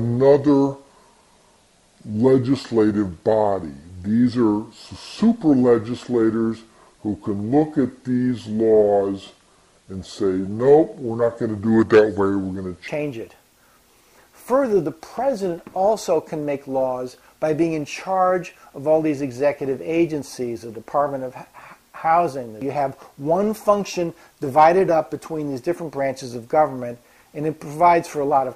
another legislative body. These are super legislators who can look at these laws and say, nope, we're not going to do it that way, we're going to change it. Further, the president also can make laws by being in charge of all these executive agencies, the Department of Housing. You have one function divided up between these different branches of government, and it provides for a lot of